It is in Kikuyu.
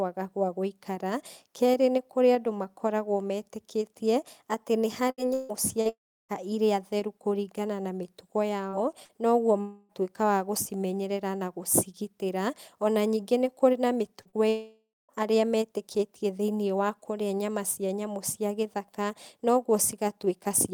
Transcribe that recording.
gwa gũikara, kerĩ nĩkũrĩ andũ makoragwo metĩkĩtie, atĩ nĩharĩ nyamũ cia iria therũ kũringana na mĩtugo yao, noguo magatuĩka wa gũcimenyerera na gũcigitĩra, ona ningĩ nĩkũrĩ na mĩtugo arĩa metĩkĩtie thĩinĩ wa kũrĩa nyamũ cia gĩthaka, na ũguo cigatuĩka cia